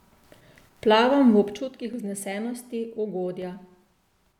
Plavam v občutkih vznesenosti, ugodja.